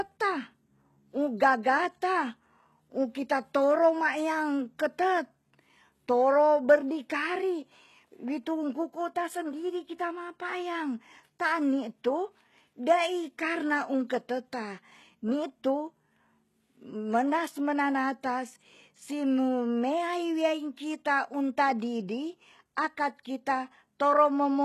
ta un gagata uki ta toro makyang ketek toro berdikari witung kukuta sendiri kita mapakyang taan ni tu dai karena um keketa ni tu menas menanatas si nu neai wiyai kita unta didi akat kita toro momuali